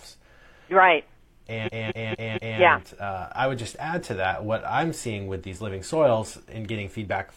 Right. And yeah. uh, I would just add to that what I'm seeing with these living soils and getting feedback